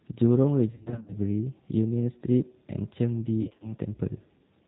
Jurong Regional Library Union Street and Qing De Tang Temple